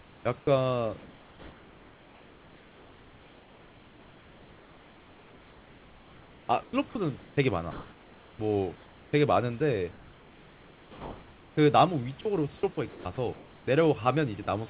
약간 음. 아 슬로프는 되게 많아. 뭐 되게 많은데 어 그 나무 위쪽으로 슬로프가 이렇게 가서 내려가면 이제 나무